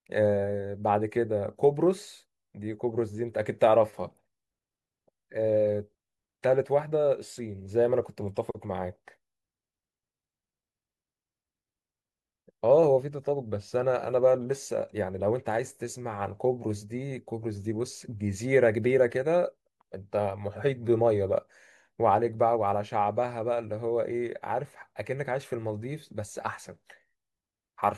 آه بعد كده قبرص دي قبرص دي انت اكيد تعرفها آه تالت واحده الصين زي ما انا كنت متفق معاك اه هو في تطابق بس انا انا بقى لسه يعني لو انت عايز تسمع عن قبرص دي قبرص دي بص جزيرة كبيرة كده انت محيط بمية بقى وعليك بقى وعلى شعبها بقى اللي هو ايه عارف اكنك عايش في المالديف بس احسن